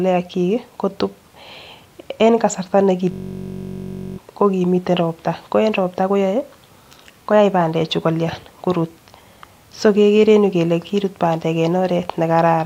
mbolea chik kotun, en kasarta nekirue ko kimii ropta ko en ropta koyoe. Koyoe pandek chuu kolian korut so kekere en yuu kole korut pandek en oret nekaran.